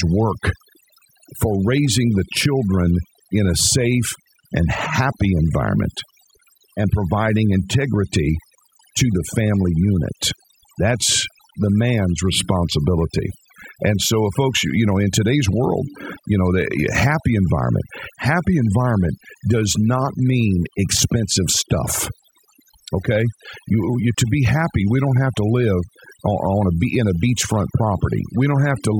work, for raising the children in a safe and happy environment, and providing integrity to the family unit. That's the man's responsibility. And so, folks, you, know, in today's world, you know, the happy environment, happy environment does not mean expensive stuff. Okay, you, you to be happy, we don't have to live on, on a be in a beachfront property. We don't have to